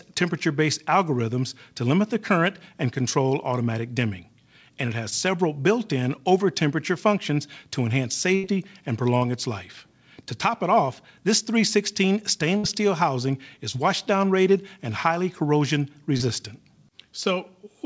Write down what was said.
temperature-based algorithms to limit the current and control automatic dimming. And it has several built-in over-temperature functions to enhance safety and prolong its life. To top it off, this 316 stainless steel housing is washdown rated and highly corrosion resistant. So, what